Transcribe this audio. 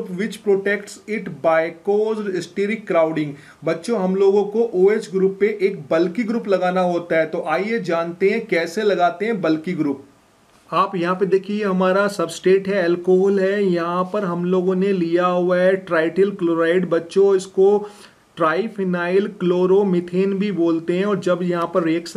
which protects it bye cause steric crowding बच्चों हम लोगों को ओ एच ग्रुप पे एक बल्कि ग्रुप लगाना होता है तो आइए जानते हैं कैसे लगाते हैं बल्कि ग्रुप आप यहाँ पे देखिए हमारा सबस्टेट है अल्कोहल है यहाँ पर हम लोगों ने लिया हुआ है ट्राइटिल क्लोराइड बच्चों इसको ट्राईफिनाइल क्लोरोमिथेन भी बोलते हैं और जब यहाँ पर रिएक्शन